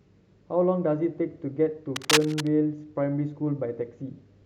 how long does it take to get to Fernvale Primary School by taxi